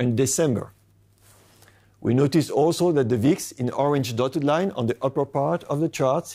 and December. We notice also that the VIX in orange dotted line on the upper part of the charts